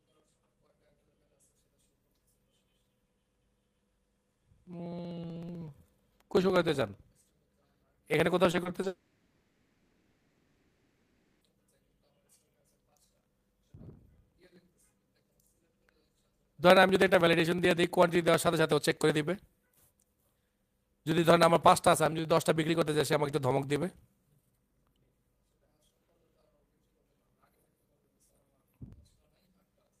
কই চান এখানে কোথাও সে করতে ধরেন আমি যদি একটা ভ্যালিডেশন দিয়ে দিই কোয়ান্টিটি দেওয়ার সাথে সাথে ও চেক করে দিবে যদি ধরেন আমার পাঁচটা আছে আমি যদি দশটা বিক্রি করতে চাই সে আমাকে একটু ধমক দিবে